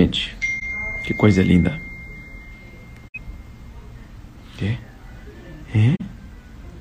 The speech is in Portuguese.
gente. Que coisa linda. É? É?